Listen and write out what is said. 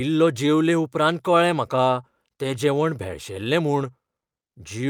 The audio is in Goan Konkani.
इल्लो जेवले उपरांत कळ्ळें म्हाका तें जेवण भेळशेल्लें म्हूण. जीव